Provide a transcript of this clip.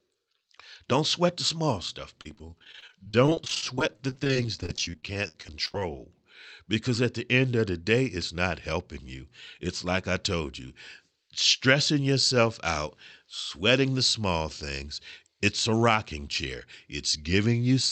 don't sweat the small stuff, people. Don't sweat the things that you can't control. Because at the end of the day, it's not helping you. It's like I told you, stressing yourself out, sweating the small things, it's a rocking chair. It's giving you